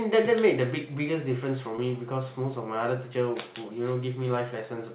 that that made the big biggest difference for me because most of my other teacher will you know give me life lessons